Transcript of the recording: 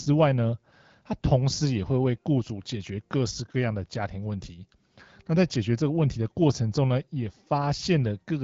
之外呢，他同时也会为雇主解决各式各样的家庭问题。那在解决这个问题的过程中呢，也发现了各个